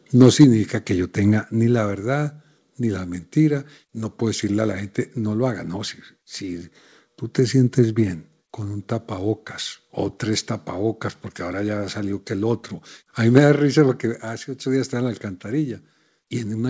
No significa que yo tenga ni la verdad ni la mentira. No puedo decirle a la gente, no lo haga. No, si, tú te sientes bien con un tapabocas o tres tapabocas, porque ahora ya salió que el otro. A mí me da risa porque hace ocho días estaba en la alcantarilla y en una